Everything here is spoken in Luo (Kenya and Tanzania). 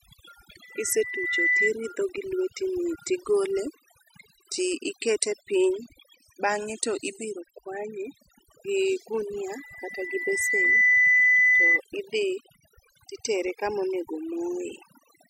kisetucho tiridho gilweti ni ,igole, ikete piny bang'e to ibiro kwanye gi gunia kata gi besen to idhi to itere kama onego moyee.